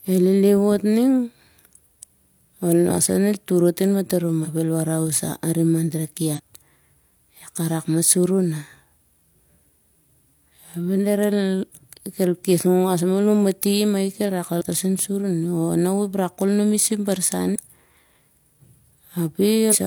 El lili wot ning ap ol nos sah nah el turot ting han matarumai ap el warai uh sah ari mah dara ki Iah ka rak mah sur uah na nah ol matiti i mah i kel rak tau sur uh. Oh nah uh ep rak kol numi sur i ep barsan ap i isah